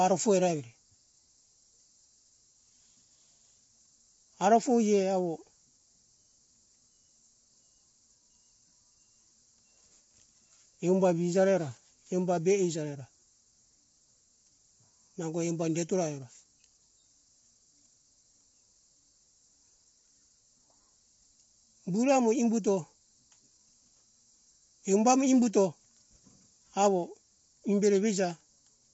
arofo eora vire arofo ie avo, eumba vija ro eora eumba be eija ro eora, nango eumba hinde tora eora, bure amo imbuto, eumba mo eumbuto avo imbere veija